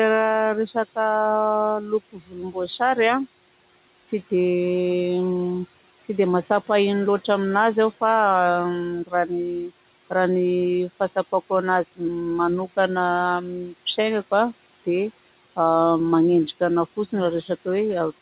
resaka loko vonimboasary tsy dia tsy dia mahatsapa ino loatra aminazy aho. Fa raha ny fahatsapako anazy manokana amin'ny fisainako dia manendrika anahy fotsiny resaka oe